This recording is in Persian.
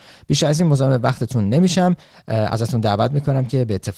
بیش از این مزاحم وقتتون نمیشم ازتون دعوت میکنم که به اتفاق